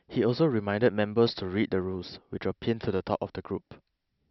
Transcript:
he also reminded members to read the rules which was pinned to the top of the group